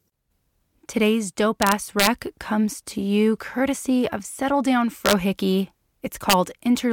Today's Dope Ass Rec comes to you courtesy of Settle Down Frohickey. It's called Interlude